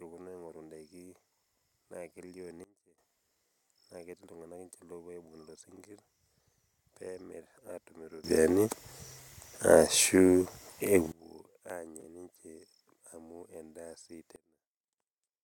epuonu aaing'oru idaiki naa kelio ninche naaa ketii iltunganak oibung lelo sinkir pee emir aatum iropiyiani, ashu epuo aanya ninche amu edaa sii teina.